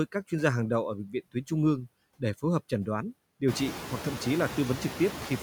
các chuyên gia hàng đầu ở bệnh viện tuyến trung ương để phối hợp chẩn đoán, điều trị hoặc thậm chí là tư vấn trực tiếp khi